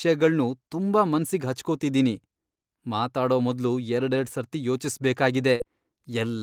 ವಿಷ್ಯಗಳ್ನೂ ತುಂಬಾ ಮನ್ಸಿಗ್ ಹಚ್ಕೊತಿದೀನಿ, ಮಾತಾಡೋ ಮೊದ್ಲು ಎರ್ಡೆರ್ಡ್ ಸರ್ತಿ ಯೋಚಿಸ್ಬೇಕಾಗಿದೆ, ಎಲ್ಲ